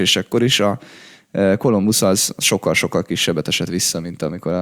visszaesésekkor is a Columbus eh, az sokkal-sokkal kisebbet esett vissza, mint amikor